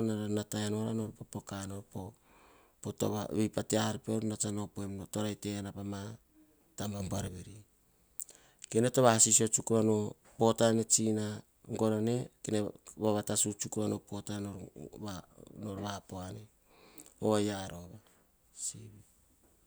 nara natai nora. Vei pa te ar peor to rait ene pa mata buaveri kene to vasisio tsuk rova nu o potana ne ttsina gono ane vatasu tsuk rova o potana no gono ane oyia rova asivi.